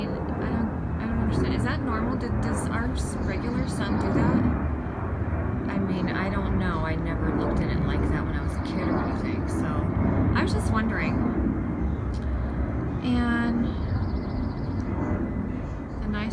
I don't, I don't understand. Is that normal? Does our regular sun I don't know. I never looked at it like that when I was a kid or anything. So I was just wondering. And the nice